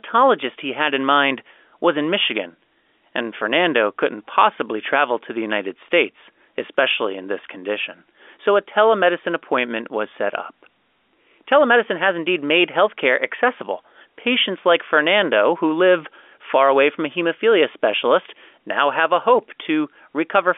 hematologist he had in mind was in Michigan, and Fernando couldn't possibly travel to the United States, especially in this condition. So a telemedicine appointment was set up. Telemedicine has indeed made healthcare accessible. Patients like Fernando, who live far away from a hemophilia specialist, now have a hope to recover